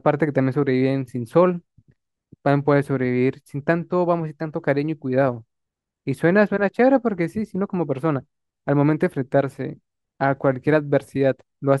Aparte que también sobreviven sin sol, también pueden sobrevivir sin tanto, vamos, sin tanto cariño y cuidado. Y suena, suena chévere porque sí, sino como persona, al momento de enfrentarse a cualquier adversidad, lo hace